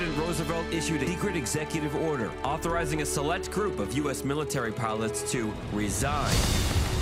Roosevelt issued a secret executive order authorizing a select group of U.S. military pilots to resign.